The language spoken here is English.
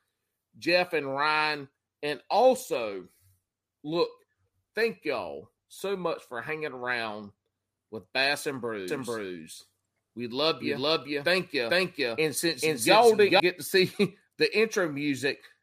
Jeff and Ryan. And also, look, thank y'all so much for hanging around with Bass and Brews. We love you. Thank you. And since y'all didn't get to see the intro music,